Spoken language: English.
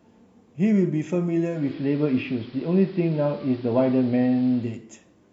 he will be familiar with labour issues the only thing now is the wider mandate